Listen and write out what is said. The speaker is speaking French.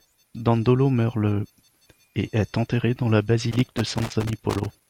Dandolo meurt le et est enterré dans la basilique de San Zanipolo.